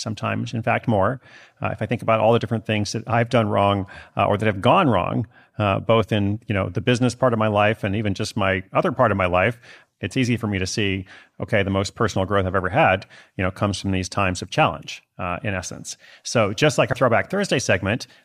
sometimes, in fact, more. Uh, if I think about all the different things that I've done wrong uh, or that have gone wrong, uh, both in you know the business part of my life and even just my other part of my life, it's easy for me to see okay the most personal growth i've ever had you know comes from these times of challenge uh, in essence so just like throwback thursday segment